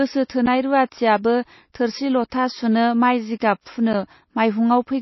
गोसो थोनाय रूवाथियाबो थोरसि लथा सुनो माय जिगाब फनो माइहुंआव फैगोन